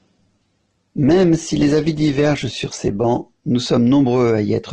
Même si les avis divergent sur ces bancs, nous sommes nombreux à y être